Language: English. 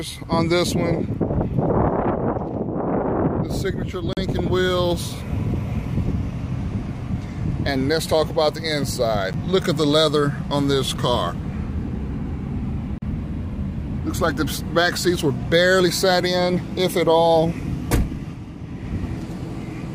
on this one the signature Lincoln wheels. And let's talk about the inside. Look at the leather on this car. Looks like the back seats were barely sat in, if at all.